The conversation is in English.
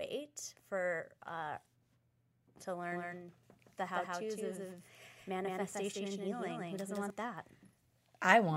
wait for uh, to learn the how to's of manifestation and healing. Who doesn't want that? I want